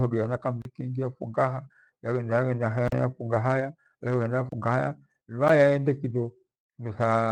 thogea hena kamiri kwengi yapfungaha yaghenda haya yapfunga haya hura ha yaende kindo